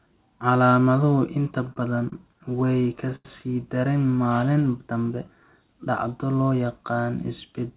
Calaamaduhu inta badan way ka sii daraan maalinta dambe, dhacdo loo yaqaan